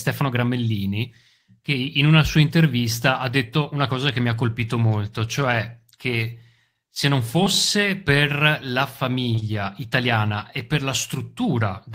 Stefano Gramellini che in una sua intervista ha detto una cosa che mi ha colpito molto, cioè che se non fosse per la famiglia italiana e per la struttura